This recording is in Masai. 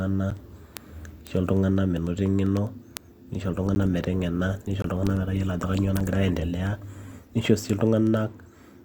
iltung'anak, kisho iltung'anak menoto eng'eno nisho iltung'anak meteng'ena nisho iltung'anak metayiolo ajo kanyio nagira ae endelea nisho sii iltung'anak